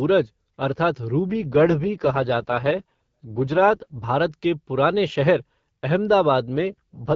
बुरज अर्थात 'रूबी गढ़' भी कहा जाता है गुजरात, भारत के पुराने शहर, अहमदाबाद में